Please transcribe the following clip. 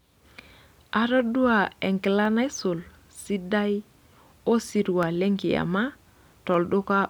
Atodua enkila naisul sidai osirua lenkiyama tolduka